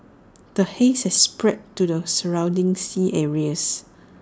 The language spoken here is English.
the haze has spread to the surrounding sea areas